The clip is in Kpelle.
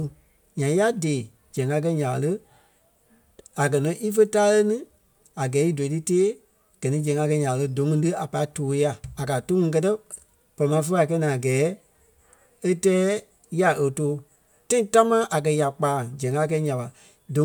Nyaŋ ya dée zɛŋ a kɛ̀ nya ɓa lé a kɛ̀ nɔ ífe táre ni a gɛɛ í dou tí tée gɛ ni zɛŋ a kɛi nya ɓa lé, dou ŋuŋ ti a pai tóo ya a kɛ̀ a tóu ŋuŋ kɛtɛ pɔri ma fe pai kɛi naa a gɛɛ í tɛɛ ya é too. Tãi támaa a kɛ̀ ya kpàaŋ zɛŋ a kɛi nya ɓa dou